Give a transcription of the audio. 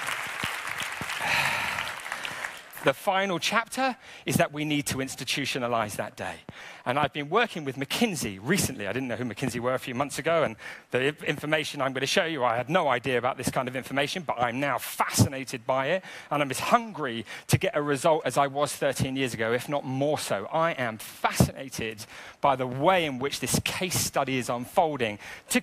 The final chapter is that we need to institutionalize that day. And I've been working with McKinsey recently. I didn't know who McKinsey were a few months ago, and the information I'm going to show you, I had no idea about this kind of information, but I'm now fascinated by it, and I'm as hungry to get a result as I was 13 years ago, if not more so. I am fascinated by the way in which this case study is unfolding to